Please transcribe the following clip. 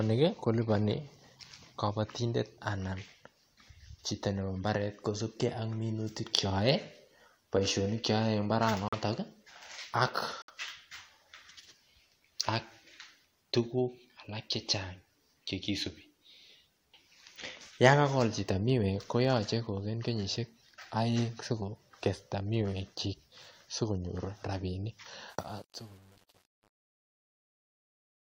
koliboni kobotindet anan chito kosupgee ak minutik cheyoe boisionik cheyoe imbaranoton ak tuguk alak chechang chegisupi yan kagol chito miwek koyoche kokel kenyisiek aeng asikosta miwek kyik asikonyor rapinik asikonyor kelipan